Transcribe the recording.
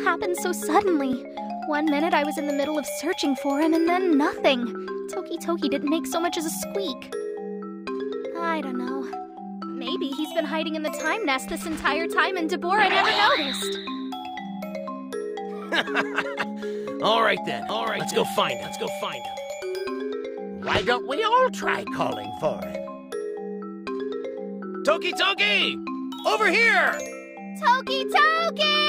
happened so suddenly. One minute I was in the middle of searching for him, and then nothing. Toki Toki didn't make so much as a squeak. I don't know. Maybe he's been hiding in the time nest this entire time and Dabura never noticed. all right then, let's go find him. Why don't we all try calling for him? Toki Toki! Over here! Toki Toki!